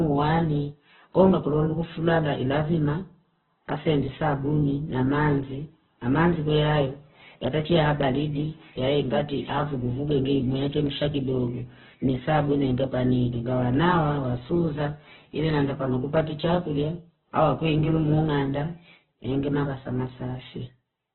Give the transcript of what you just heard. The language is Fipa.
walii kwo ngakulolu fi bada ilazima sendi saabuni na mazi, namazi veayo yatechihabadibi yaenkati avuguvugu end yachemsha kidogo ni sabuni ngapa nili naawawa suuza ili ndanepali kupati chakulia ah kweni mung'anda enge mala sama safii.